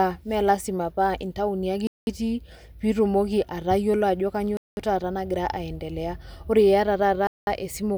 melasima paa intaoni ake itii, pitumoki atayiolo ajo kanyioo taata nagira aendelea. Ore iyata taata esimu